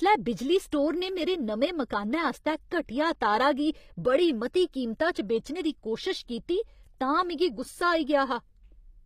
बिजली स्टोर ने मेरे नमें मकानै आस्तै घटिया तारा गी बड़ी मती कीमता च बेचने दी कोशश कीती तां मिगी गुस्सा आई गेआ हा।